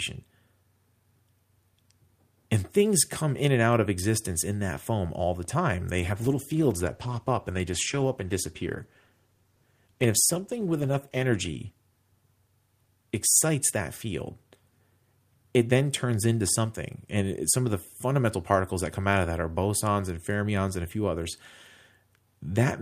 And things come in and out of existence in that foam all the time. They have little fields that pop up and they just show up and disappear. And if something with enough energy excites that field, it then turns into something. And some of the fundamental particles that come out of that are bosons and fermions and a few others. That